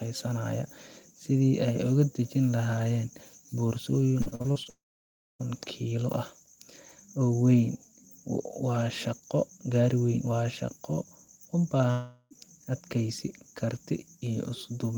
isticmaalka, boorsyin culus, waa shaqo ubahan adkeysi,